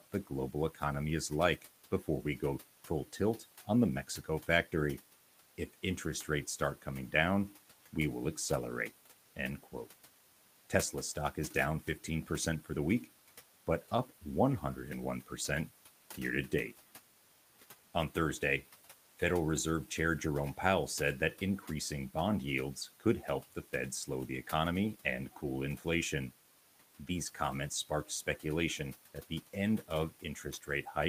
the global economy is like before we go full tilt on the Mexico factory. If interest rates start coming down, we will accelerate. End quote. Tesla stock is down 15% for the week, but up 101% year to date. On Thursday, Federal Reserve Chair Jerome Powell said that increasing bond yields could help the Fed slow the economy and cool inflation. These comments sparked speculation that the end of interest rate hikes